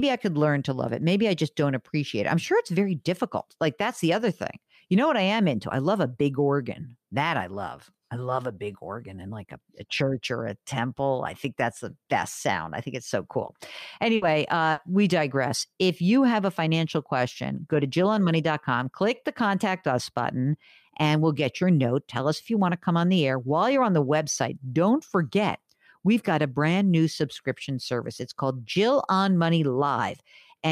I could learn to love it. Maybe I just don't appreciate it. I'm sure it's very difficult. Like that's the other thing. You know what I am into? I love a big organ. That I love. I love a big organ in like a, a church or a temple. I think that's the best sound. I think it's so cool. Anyway, uh, we digress. If you have a financial question, go to jillonmoney.com, click the contact us button, and we'll get your note. Tell us if you want to come on the air. While you're on the website, don't forget we've got a brand new subscription service. It's called Jill on Money Live.